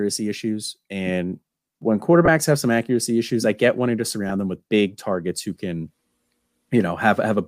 accuracy issues. And when quarterbacks have some accuracy issues, I get wanting to surround them with big targets who can, you know, have, have a